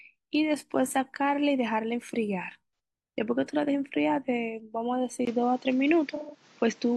y después sacarla y dejarla enfriar. Después que tú la dejes enfriar de, vamos a decir, dos a tres minutos, pues tú